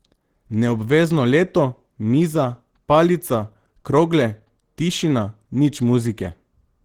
Neobvezno leto, miza, palica, krogle, tišina, nič muzike.